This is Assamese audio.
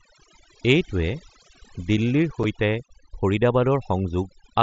এইটোৱে দিল্লীৰ সৈতে ফৰিদাবাদৰ সংযোগ